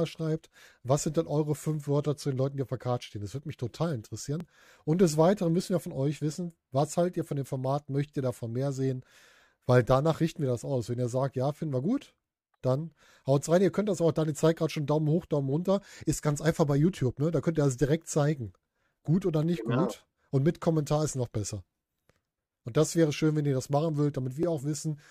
schreibt, was sind denn eure fünf Wörter zu den Leuten, die auf der Karte stehen. Das würde mich total interessieren. Und des Weiteren müssen wir von euch wissen, was haltet ihr von dem Format? Möchtet ihr davon mehr sehen? Weil danach richten wir das aus. Wenn ihr sagt, ja, finden wir gut, dann haut's rein. Ihr könnt das auch, da die Zeit gerade schon Daumen hoch, Daumen runter. Ist ganz einfach bei YouTube, ne? Da könnt ihr das direkt zeigen. Gut oder nicht genau. gut. Und mit Kommentar ist noch besser. Und das wäre schön, wenn ihr das machen würdet, damit wir auch wissen,